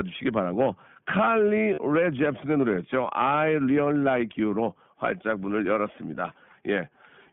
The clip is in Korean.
놀아주시기 바라고 칼리 레 잽슨의 노래였죠. I Real Like You로 활짝 문을 열었습니다. 예,